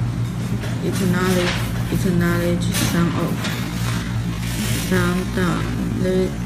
economic, economic sound of sound down,